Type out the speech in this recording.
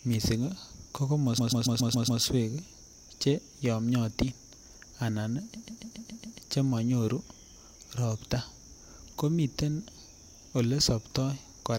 missing ko komoswek cheyomiotin anan chemonyoru ropta komiten olesoptoi kora